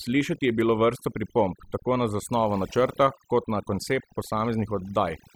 Slišati je bilo vrsto pripomb tako na zasnovo načrta kot na koncept posameznih oddaj.